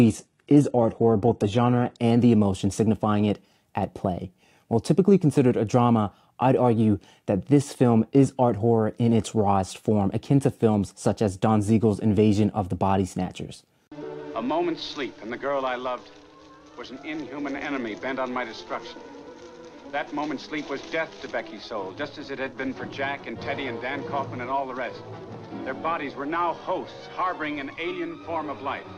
Süß is art horror, both the genre and the emotion signifying it at play. While typically considered a drama, I'd argue that this film is art horror in its rawest form, akin to films such as Don Siegel's Invasion of the Body Snatchers. A moment's sleep, and the girl I loved was an inhuman enemy bent on my destruction. That moment's sleep was death to Becky's soul, just as it had been for Jack and Teddy and Dan Kaufman and all the rest. Their bodies were now hosts, harboring an alien form of life